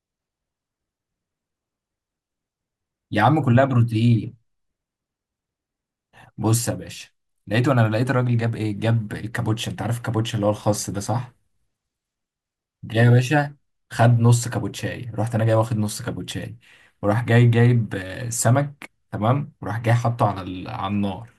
يا عم كلها بروتين بص يا باشا لقيت وانا لقيت الراجل جاب ايه جاب الكابوتشا انت عارف الكابوتشا اللي هو الخاص ده صح جاي يا باشا خد نص كابوتشاي رحت انا جاي واخد نص كابوتشاي وراح جاي جايب آه، سمك تمام وراح جاي حاطه على ال... على النار